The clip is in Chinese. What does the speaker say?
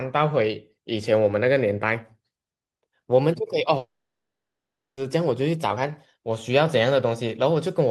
到回以前我们那个年代，我们就可以哦，师，这样我就去找看我需要怎样的东西，然后我就跟我